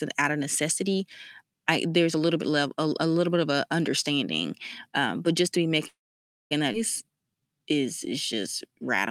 an out of necessity, I, there's a little bit of a, a little bit of a understanding, um, but just to be making that choice is is just radical.